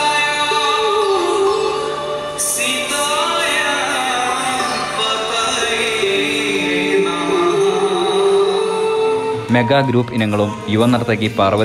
mega group ഇനങ്ങളും യുവ നർത്തകി പാർവതി